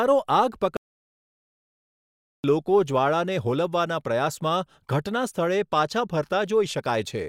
આગ લોકો જ્વાળાને હોલવવાના પ્રયાસમાં ઘટના સ્થળે પાછા ફરતા જોઈ શકાય છે.